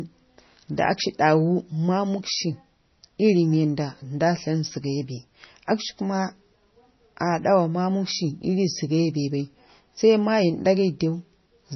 da akshi ɗawu masu akshi ii rri wanda nda dlam zəgayau akshi kuma aa ɗa wa mamukshi ii rri zəyəm ɗagai dew